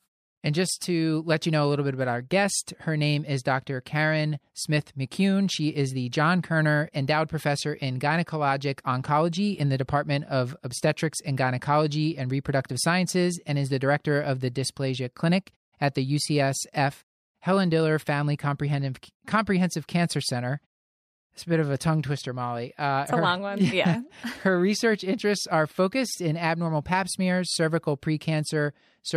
And just to let you know a little bit about our guest, her name is Dr. Karen Smith McCune. She is the John Kerner Endowed Professor in Gynecologic Oncology in the Department of Obstetrics and Gynecology and Reproductive Sciences and is the director of the Dysplasia Clinic at the UCSF Helen Diller Family Comprehensive Comprehensive Cancer Center. It's a bit of a tongue twister, Molly. Uh, it's her, a long one. Yeah. her research interests are focused in abnormal pap smears, cervical precancer,